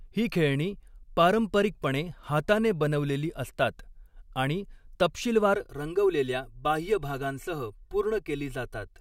ही खेळणी पारंपरिकपणे हाताने बनवलेली असतात आणि तपशीलवार, रंगवलेल्या बाह्य भागांसह पूर्ण केली जातात.